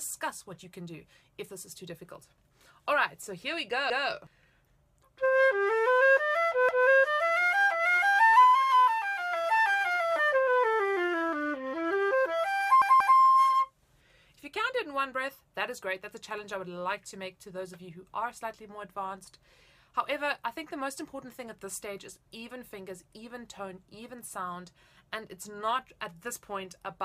discuss what you can do if this is too difficult. All right, so here we go. If you can do it in one breath, that is great. That's a challenge I would like to make to those of you who are slightly more advanced. However, I think the most important thing at this stage is even fingers, even tone, even sound, and it's not at this point